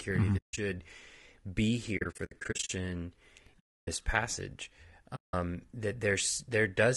security mm-hmm. that should be here for the Christian this passage um, that there's there does